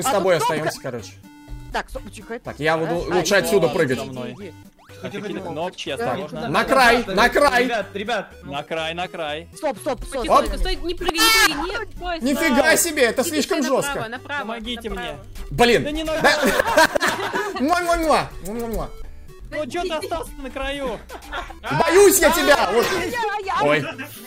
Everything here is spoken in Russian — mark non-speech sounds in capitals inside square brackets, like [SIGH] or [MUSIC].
с а тобой остаемся, короче. Так, тихо. Так, я буду лучше отсюда прыгать. Но честно, На край, на край! Ребят, ребят. Ну. На край, на край. Стоп, стоп, стоп. Оп. Стой, не прыгай, не прыгай, нет, Вась. Нифига себе, это слишком жестко. Помогите мне. Блин. Да не надо. [LAUGHS] Муа-муа-муа. муа Ну что ты остался на краю? Боюсь я а, тебя! А, а Ой,